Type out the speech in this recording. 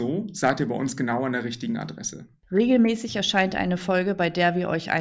so seid ihr bei uns genau an der richtigen Adresse. Regelmäßig erscheint eine Folge, bei der wir euch einen